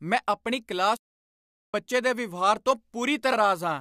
ਮੈਂ ਆਪਣੀ ਕਲਾਸ ਬੱਚੇ ਦੇ ਵਿਵਹਾਰ ਤੋਂ ਪੂਰੀ ਤਰ੍ਹਾਂ ਨਾਰਾਜ਼ ਹਾਂ!